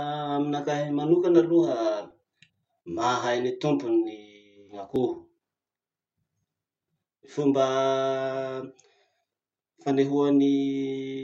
aminakahy manokana aloha mahay ny tompony ny akoho. Fomba fanehoan'ny